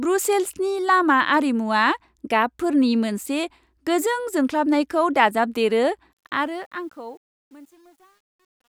ब्रुसेल्सनि लामा आरिमुवा गाबफोरनि मोनसे गोजों जोंख्लाबनायखौ दाजाबदेरो आरो आंखौ मोनसे मोजां गोसोआव